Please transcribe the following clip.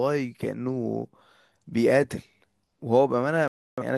كأنه بيقاتل وهو بأمانة أنا